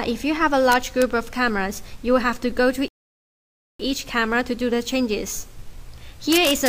that if you have a large group of cameras, you will have to go to each camera to do the changes. Here is